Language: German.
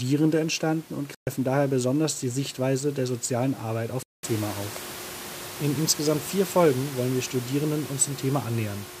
Studierende entstanden und greifen daher besonders die Sichtweise der sozialen Arbeit auf Thema auf. In insgesamt vier Folgen wollen wir Studierenden uns dem Thema annähern.